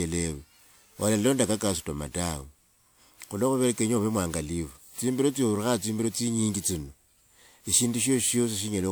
njelewe, olalonda ka customer tawe, khula khuva kenya ovee mwangalifu, tsimbiro tsya wirukha tsimbiro tsinyinji tsino e shindu shosi shosi shinyela